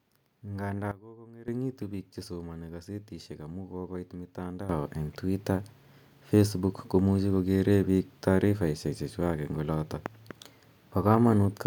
Nganda kokong'ering'itu pik che somani kasetishek amu kokoit mitandao, eng' twitter, facebook ko muchi kokere pik tarifaishek chewak eng' olatak. Pa kamanut